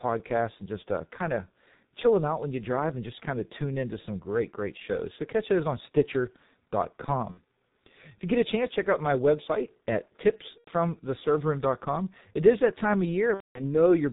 podcast and just uh, kind of chilling out when you drive and just kind of tune into some great great shows. So catch those on Stitcher.com. If you get a chance, check out my website at tipsfromtheserveroom.com. It is that time of year know you're